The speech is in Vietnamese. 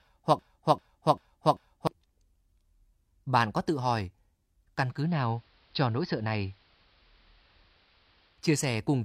hoặc Bạn có tự hỏi căn cứ nào cho nỗi sợ này? Chia sẻ cùng